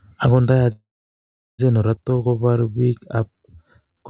Angot ndayachen oratunwek koto,o kopar piik ap